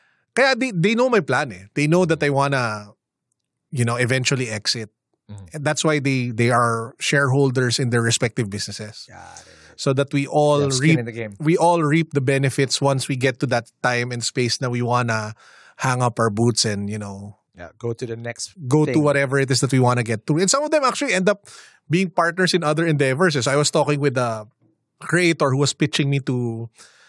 kaya they, they know my plan eh. They know that I wanna, you know, eventually exit. Mm-hmm. that's why they they are shareholders in their respective businesses. So that we all reap we all reap the benefits once we get to that time and space that we wanna hang up our boots and you know yeah, go to the next go thing. to whatever it is that we wanna get to. And some of them actually end up being partners in other endeavors. Eh. So I was talking with a uh, creator who was pitching me to